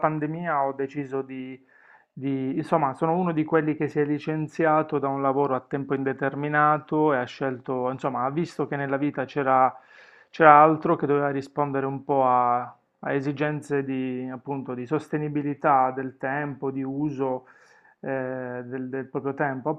pandemia ho deciso di, di- insomma, sono uno di quelli che si è licenziato da un lavoro a tempo indeterminato e ha scelto, insomma, ha visto che nella vita c'era c'era altro che doveva rispondere un po' a a esigenze di, appunto, di sostenibilità del tempo, di uso eh, del, del proprio tempo,